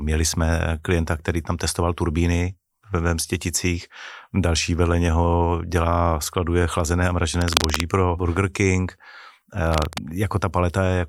měli jsme klienta, který tam testoval turbíny ve Stěticích. další vedle něho dělá, skladuje chlazené a mražené zboží pro Burger King, Eh, jako ta paleta je